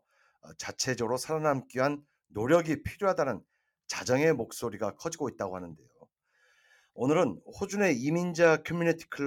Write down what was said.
어, 자체적으로 살아남기 위한 노력이 필요하다는 자정의 목소리가 커지고 있다고 하는데요. 오늘은 호주의 이민자 커뮤니티